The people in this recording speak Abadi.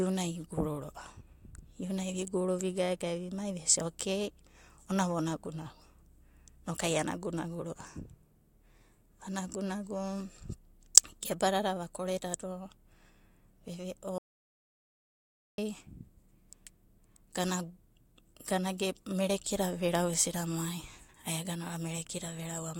iunai iguru ro'ava. Iunai viguru vigaegae vimai inoku ei ono vonagunagu inokai a nagunagu ro'ava. Vanagunagu gebadadada vakore veve'o okei gana marekida verausida mai, ai agana averau amai